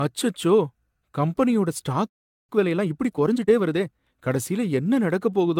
அச்சோ! கம்பெனியோட ஸ்டாக் விலையெல்லாம் இப்படி குறைஞ்சுட்டே வருதே, கடைசில என்ன நடக்கப் போகுதோ